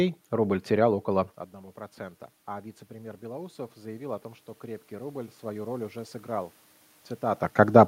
рубль терял около 1%. А вице-премьер Белоусов заявил о том, что крепкий рубль свою роль уже сыграл цитата, когда